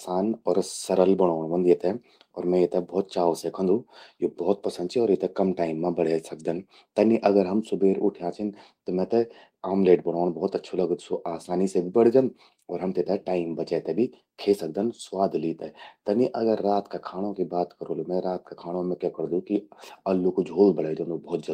आसाम और सरल बणौंण व्हंद येते और मैं येते भौत चाव से खांदू। यो भौत पसंद चि अर येते भौत कम टाइम मां बणे सकदन। तन्नि अगर हम सुबेर उठ्यां छिन त मेते ऑमलेट बणौण सबसे अच्छू लगद, स्वो आसानी से भि बणि जंद और हम तेते टाइम बचै ते भि खे सकदन स्वाद ली ते। तन्नि अगर रात का खाणो की बात करोलू मैं, रात का खाणो मैं क्या करोलु कि अल्लू कु झोल बणे द्योंदू भौत